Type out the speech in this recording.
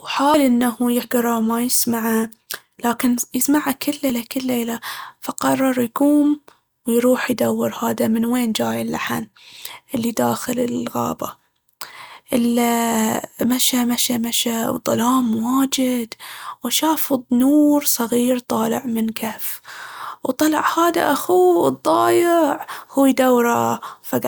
وحاول انه يحقره ما يسمعه، لكن يسمعه كل ليلة كل ليلة. فقرر يقوم ويروح يدور هذا من وين جاي اللحن اللي داخل الغابة. إلا مشى مشى مشى والظلام واجد. وشاف نور صغير طالع من كهف، وطلع هذا أخوه الضايع هو يدورخ فقعد